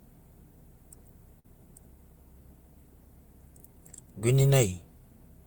Guinenai